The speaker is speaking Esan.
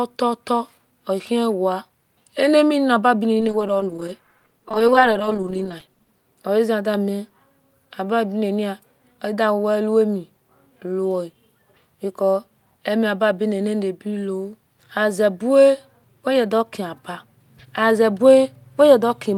dita animen ababe bininwenirowe oawereo unhien ozeadime ababininiwe adiuwelume uwae because amiaba binini nabi o at ebua weyedokiaba azebua weyedoki